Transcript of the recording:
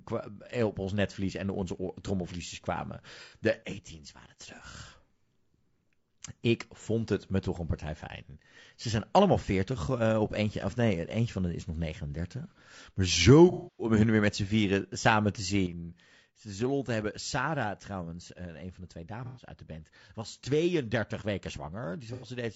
op ons netvlies en onze trommelvliesjes kwamen. De 18's waren terug. Ik vond het me toch een partij fijn. Ze zijn allemaal 40 eh, op eentje. Of nee, eentje van hen is nog 39. Maar zo hun weer met z'n vieren samen te zien. Ze zullen te hebben. Sarah trouwens, eh, een van de twee dames uit de band, was 32 weken zwanger. Dus zoals ze deze,